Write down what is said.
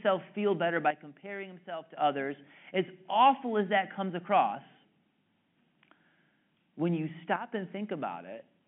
himself feel better by comparing himself to others, as awful as that comes across, when you stop and think about it,